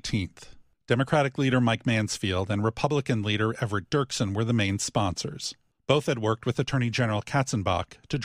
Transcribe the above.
18th. Democratic leader Mike Mansfield and Republican leader Everett Dirksen were the main sponsors. Both had worked with Attorney General Katzenbach to